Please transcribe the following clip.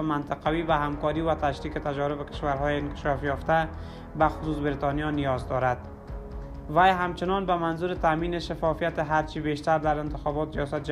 منطقوی و همکاری و تشریک تجارب کشورهای انکشاف یافته به خصوص بریتانیا نیاز دارد وی همچنان به منظور تامین شفافیت هرچی بیشتر در انتخابات ریاست